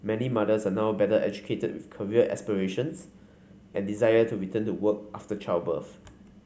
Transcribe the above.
many mothers are now better educated with career aspirations and desire to return to work after childbirth